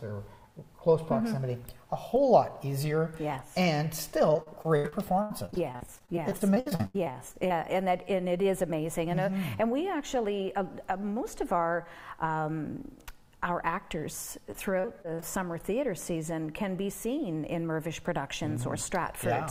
that are close mm-hmm. proximity. Mm-hmm. A whole lot easier. Yes. And still great performances. Yes. Yes. It's amazing. Yes. Yeah. And that and it is amazing. And uh, mm-hmm. uh, and we actually uh, uh, most of our. Um, our actors throughout the summer theater season can be seen in Mirvish Productions mm -hmm. or mm-hmm. Stratford. Yeah.